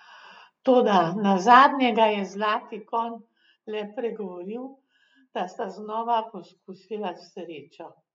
Toda nazadnje ga je zlati konj le pregovoril, da sta znova poskusila srečo.